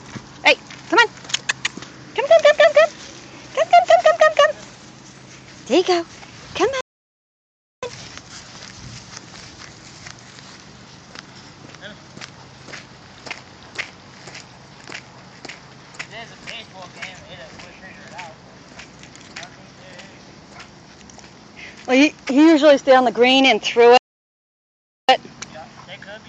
Hey, come on. Come, come, come, come, come. Come, come, come, come, come, come. There you go. Come on. There's a baseball game. Well, he, he usually stay on the green and through it. Yeah, they could be